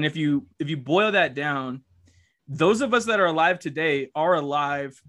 if you if you boil that down those of us that are alive today are alive